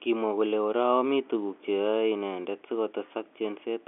Kimwa kole orao mi tukuk cheyaei inendet sikotesak chenset